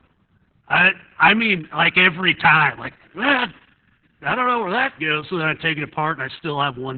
I, I mean, like every time, like, I don't know where that goes. So then I take it apart and I still have one